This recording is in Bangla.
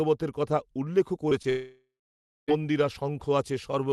কথা উল্লেখও করেছেন মন্দিরা শঙ্খ আছে সর্ব